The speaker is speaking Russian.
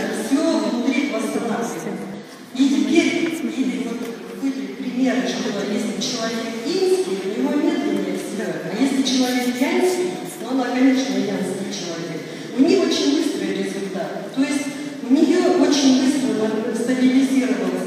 все внутри восстанавливает. И теперь, или вот были примеры, что если человек инский, у него медленнее все, а если человек янский, но она, конечно, янский человек, у очень быстрый результат. То есть у нее очень быстро стабилизировалось